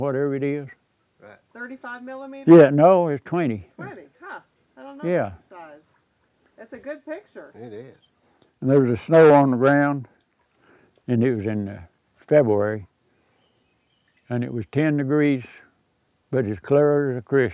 whatever it is. Right. 35 millimeter? Yeah, no, it's 20. 20, huh? I don't know yeah. that size. That's a good picture. It is. And there was a snow on the ground, and it was in uh, February, and it was 10 degrees, but as clear as a crystal.